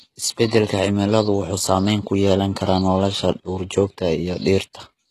Isbedelka cimiladu wuxuu saameyn ku yeelan karaa nolosha duurjoogta iyo dhirta.